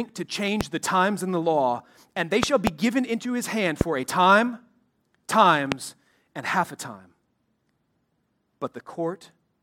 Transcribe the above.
to change the times and the law, and they shall be given into his hand for a time, times, and half a time. But the court